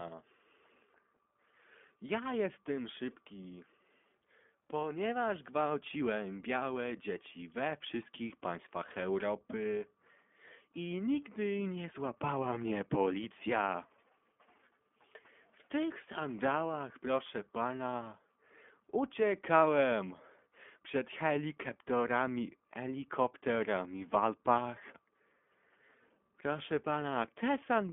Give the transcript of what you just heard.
Ja jestem szybki, ponieważ gwałciłem białe dzieci we wszystkich państwach Europy. I nigdy nie złapała mnie policja tych sandałach, proszę pana, uciekałem przed helikopterami, helikopterami w Alpach. Proszę pana, te